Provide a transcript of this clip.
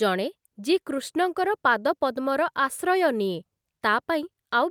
ଜଣେ ଯିଏ କୃଷ୍ଣଙ୍କର ପାଦପଦ୍ମର ଆଶ୍ରୟ ନିଏ, ତା ପାଇଁ ଆଉ